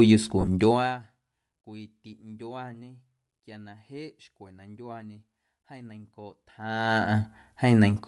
yuscundyua, cwii tiꞌndyuañe quia na jeꞌ xcwe na ndyuañe jeeⁿ neiⁿncooꞌ tjaaⁿꞌaⁿ, jeeⁿ neiⁿncooꞌ